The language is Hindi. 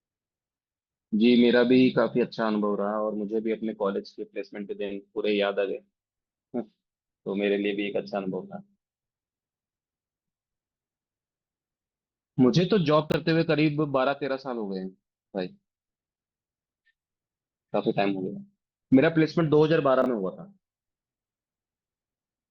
जी मेरा भी काफी अच्छा अनुभव रहा और मुझे भी अपने कॉलेज के प्लेसमेंट के दिन पूरे याद आ गए हम्म, तो मेरे लिए भी एक अच्छा अनुभव था मुझे तो जॉब करते हुए करीब बारह तेरह साल हो गए हैं भाई काफी टाइम हो गया मेरा प्लेसमेंट 2012 में हुआ था